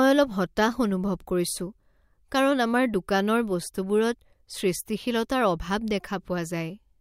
অলপ হতাশ অনুভৱ কৰিছোঁ কাৰণ আমাৰ দোকানৰ বস্তুবোৰত সৃষ্টিশীলতাৰ অভাৱ দেখা পোৱা যায়।